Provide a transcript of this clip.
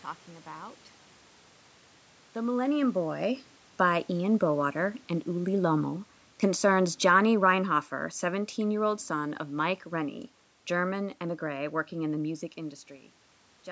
talking about The Millennium Boy by Ian Bowater and Uli Lommel concerns Johnny Reinhofer, 17 year old son of Mike Rennie, German emigre working in the music industry,